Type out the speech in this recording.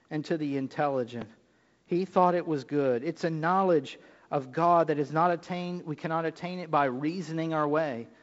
and to the intelligent. He thought it was good. It's a knowledge of God that is not attained, we cannot attain it by reasoning our way,